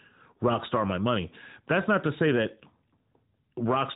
Rockstar my money. That's not to say that Rockstar